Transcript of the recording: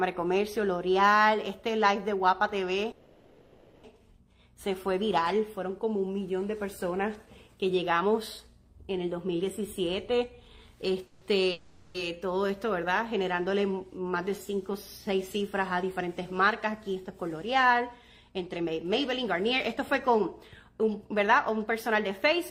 de Comercio, L'Oreal, este live de Guapa TV se fue viral, fueron como un millón de personas que llegamos en el 2017, este, todo esto, ¿verdad? Generándole más de 5 o 6 cifras a diferentes marcas, aquí esto es con L'Oreal, entre Maybelline, Garnier, esto fue con un, ¿verdad? Un personal de Facebook